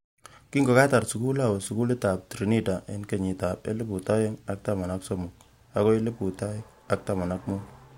Kingokatar sukul awe sukulit ab Trinidad eng kenyit ab elibu aeng ak taman ak somokakoi elibu aeng ak taman ak mut.